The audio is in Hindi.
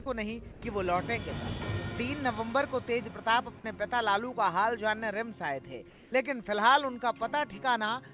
को नहीं कि वो लौटेंगे तीन नवंबर को तेज प्रताप अपने पिता लालू का हाल जानने रिम्स आए थे लेकिन फिलहाल उनका पता ठिकाना